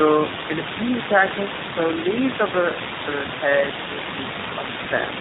girl in a pink jacket throws leaves over her head in front of a fence.